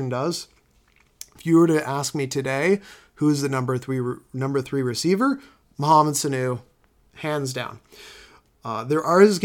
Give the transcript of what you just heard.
does. If you were to ask me today, who is the number three re- number three receiver? Mohamed Sanu, hands down. Uh, there are is